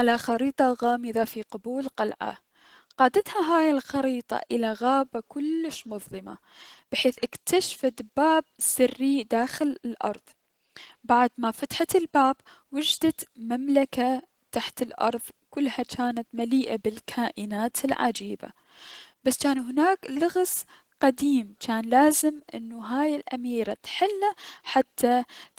على خريطة غامضة في قبو القلعة، قادتها هاي الخريطة الى غابة كلش مظلمة, بحيث اكتشفت باب سري داخل الأرض ، بعد ما فتحت الباب وجدت مملكة تحت الأرض كلها جانت مليئة بال كاكائنات العجيبة بس جانو هناك لغز قديم جان لازم انو هاي الأميرة تحله حتى